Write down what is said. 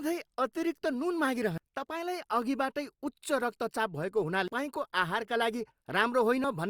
सधैँ अतिरिक्त नुन मागिरहने! तपाईँलाई अघिबाटै उच्च रक्तचाप भएको हुनाले तपाईँको आहारका लागि राम्रो होइन भन्ने